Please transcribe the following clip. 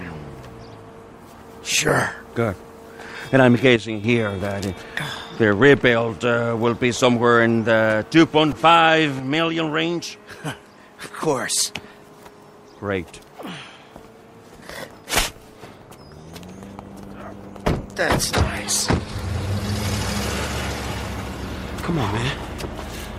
Sure. Good and I'm guessing here that the rebuild uh, will be somewhere in the 2.5 million range. of course. Great. That's nice. Come on, man.